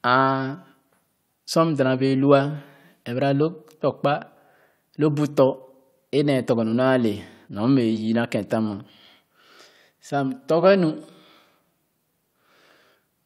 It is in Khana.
ãã sor m dana bee lua ɛrɛba loo tɔ̃ kpa lo bu tɔ̃ é nee tɔ̃rge nu naa le nɔr